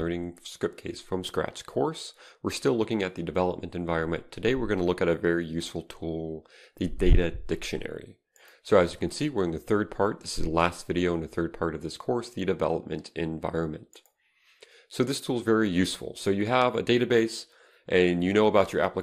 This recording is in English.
Learning Scriptcase from Scratch course. We're still looking at the development environment. Today we're going to look at a very useful tool, the Data Dictionary. So as you can see, we're in the third part. This is the last video in the third part of this course, the development environment. So this tool is very useful. So you have a database and you know about your